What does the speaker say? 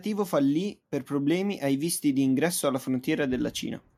falli per problemi ai visti di ingresso alla frontiera della Cina.